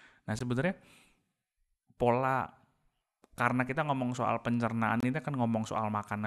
Nah sebenarnya pola karena kita ngomong soal pencernaan ini kan ngomong soal makanan